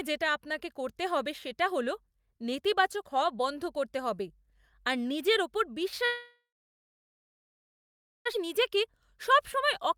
যেটা আপনাকে করতে হবে সেটা হল নেতিবাচক হওয়া বন্ধ করতে হবে আর নিজের ওপর বিশ্বাস নিজেকে সব সময়